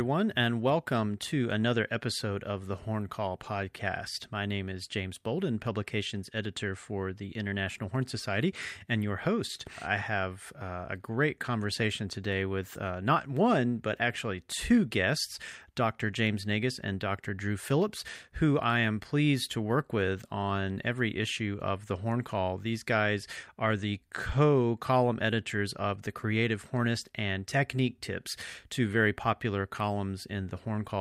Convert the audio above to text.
everyone, and welcome to another episode of the Horn Call podcast. My name is James Bolden, publications editor for the International Horn Society, and your host. I have uh, a great conversation today with uh, not one, but actually two guests, Dr. James Naigus and Dr. Drew Phillips, who I am pleased to work with on every issue of the Horn Call. These guys are the co column editors of the Creative Hornist and Technique Tips, two very popular columns in the horn call.